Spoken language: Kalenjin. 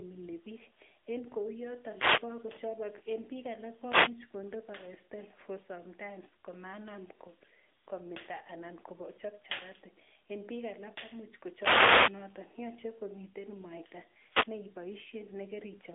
magomine biik. En kou yoton kokagochobok, en biiik alak komuch konde koresten for sometime komainam ko milda ana kochop chapati en biik alak koimuch kochob kounoto. Yoche komiten mwaita ne iboishen ne kerichob